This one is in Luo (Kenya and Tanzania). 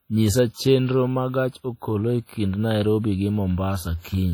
nyisa chenro ma gach okoloe kind nairobi gi mombasa kiny